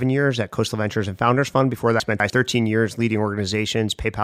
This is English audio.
years at Khosla Ventures and Founders Fund. Before that, I spent 13 years leading organizations, PayPal,